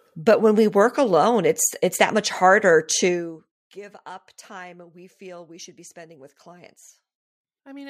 But when we work alone, it's it's that much harder to give up time we feel we should be spending with clients. I mean,